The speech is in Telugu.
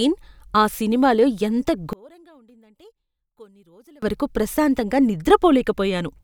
సీన్ ఆ సినిమాలో ఎంత ఘోరంగా ఉండిందంటే, కొన్ని రోజుల వరకు ప్రశాంతంగా నిద్రపోలేకపోయాను.